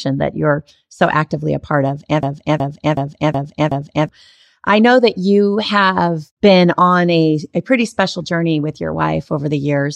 that you're so actively a part of and I know that you have been on a, a pretty special journey with your wife over the years,